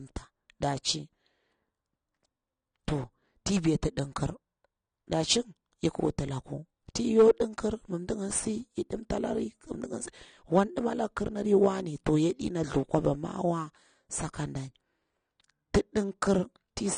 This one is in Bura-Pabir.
ɗilimta daci, to ti beti mdimkir, docin ik wuti laku, tin yakwa mdimkir, mi ndi ngini si i tim talari, mi din gini ey timtalari wan dima langi kirniri wa ne to yaɗe thlu kwaba mawa saka dani, tin dim kir tisi